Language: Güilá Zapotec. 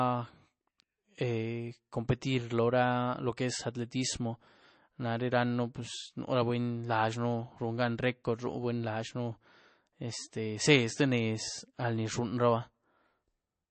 competir lorá lo que es atletismo, naré ranën pues nu ra buny laxën run gan recoord, nú buny laxën este zeéh ztíé nez al ni rzhunyraba.